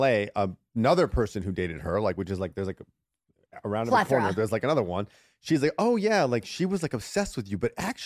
LA, another person who dated her, like which is like there's like a, around the corner, there's like another one. She's like, oh yeah, like she was like obsessed with you, but actually